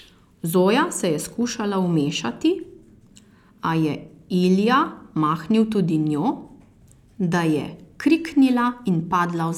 Zoja se je skušala vmešati, a je Ilija mahnil tudi njo, da je kriknila in padla